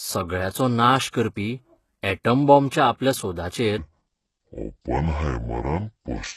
सगळ्याचो नाश करपी यॅटम बाँबच्या आपल्या सोदाचेर ओपनहायमरान